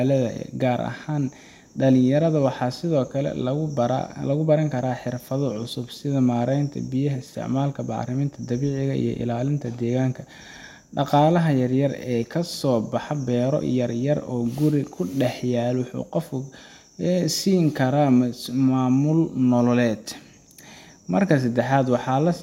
magaalada, gaar ahaan dhalinyarada. Waxaa sidoo kale lagu baran karaa xirfado cusub sida maaraynta biyaha, isticmaalka bacriminta dabiiciga ah iyo ilaalinta deegaanka. Dhaqaalaha yaryar ee kasoo baxa beero yar yar oo guri ku dhex yaal wuxuu qofka siin karaa is-maamul nololeed. Marka saddexaad, waxaa la